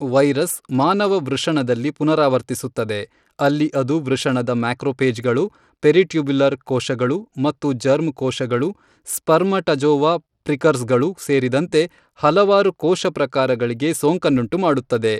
Virus ಮಾನವ ವೃಷಣದಲ್ಲಿ ಪುನರಾವರ್ತಿಸುತ್ತದೆ, ಅಲ್ಲಿ ಇದು ವೃಷಣದ ಮ್ಯಾಕ್ರೋಫೇಜ್ಗಳು, ಪೆರಿಟ್ಯುಬ್ಯುಲರ್ ಕೋಶಗಳು ಮತ್ತು ಜರ್ಮ್ ಕೋಶಗಳು, ಸ್ಪರ್ಮಟಜೋವಾ ಪ್ರಿಕರ್ಸ್ರ್ಗಳು ಸೇರಿದಂತೆ ಹಲವಾರು ಕೋಶ ಪ್ರಕಾರಗಳಿಗೆ ಸೋಂಕನ್ನುಂಟುಮಾಡುತ್ತದೆ.